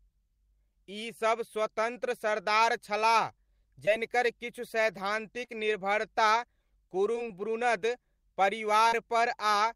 ई सब स्वतन्त्र सरदार छलाह, जनिकर किछु सैद्धान्तिक निर्भरता कुरुम्ब्रुनद परिवारपर आ